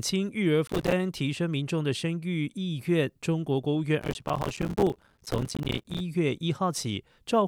轻育儿负担、提升民众的生育意愿，中国国务院二十八号宣布，从今年一月一号起，照